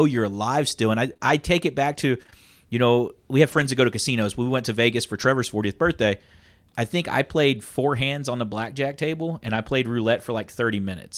you're alive still. And I, I take it back to, you know, we have friends that go to casinos. We went to Vegas for Trevor's 40th birthday. I think I played four hands on the blackjack table and I played roulette for like 30 minutes